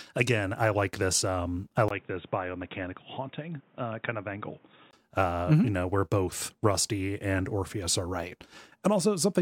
Again, I like this. Um, I like this biomechanical haunting uh, kind of angle. Uh, mm-hmm. You know, where both Rusty and Orpheus are right, and also something